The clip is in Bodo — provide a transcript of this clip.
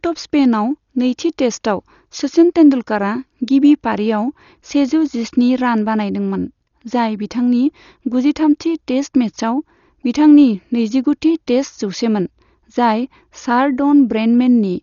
अफ स्पेइनाव नैथि टेस्टआव, सचिन तेंदुलकरा गिबि पारीआव सेजौ जिस्नि रान बानायदोंमोन, जाय बिथांनि गुजिथामथि टेस्ट मेचआव बिथांनि नैजिगुथि टेस्ट जौसेमोन, जाय सार ड'न ब्रैडमैननि